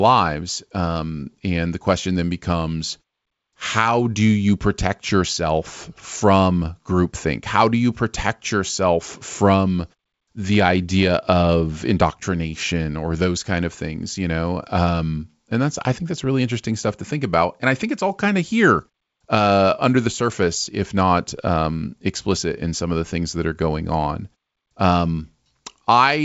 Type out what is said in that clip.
lives. Um, and the question then becomes how do you protect yourself from groupthink? How do you protect yourself from the idea of indoctrination or those kind of things, you know? Um, and that's, I think that's really interesting stuff to think about. And I think it's all kind of here. Uh, under the surface, if not um, explicit in some of the things that are going on. Um, I